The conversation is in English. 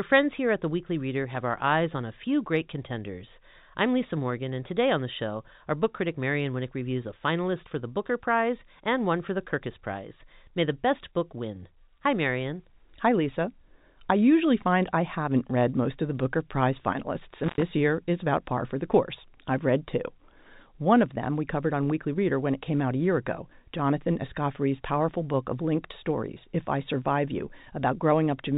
friends here at the Weekly Reader have our eyes on a few great contenders. I'm Lisa Morgan, and today on the show, our book critic Marion Winik reviews a finalist for the Booker Prize and one for the Kirkus Prize. May the best book win. Hi, Marion. Hi, Lisa. I usually find I haven't read most of the Booker Prize finalists, this year is about par for the course. I've read two. One of them we covered on Weekly Reader when it came out a year ago Jonathan Escoffery's powerful book of linked stories, If I Survive You, about growing up